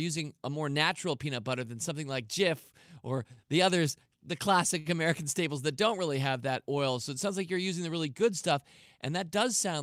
using a more natural peanut butter than something like Jif or the others, the classic American staples that don't really have that oil. So, it sounds like you're using the really good stuff. And that does sound